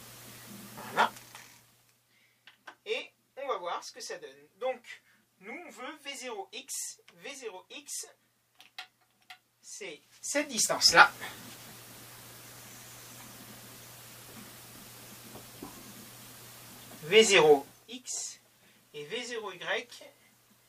Voilà. Et on va voir ce que ça donne. Donc, nous, on veut V0x. V0x, c'est cette distance-là. V0x et V0y,